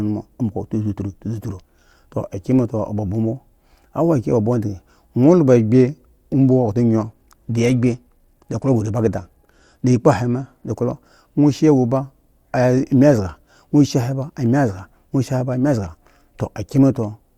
wani ombogo awo kye klo wo lub agbi bo kpa ta nwo da kpo he mi a klo shi ba a mi zga mi zga to akina ko